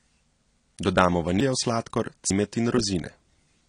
Dodamo vaniljev sladkor, cimet in rozine.